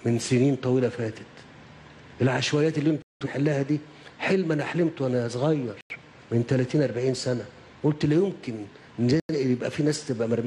من سنين طويلة فاتت العشوائيات اللي انتوا بنحلها دي حلم أنا حلمته وأنا صغير من 30 40 سنة قلت لا يمكن يبقى في ناس تبقى مرمية